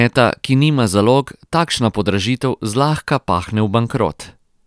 Kmeta, ki nima zalog, takšna podražitev zlahka pahne v bankrot.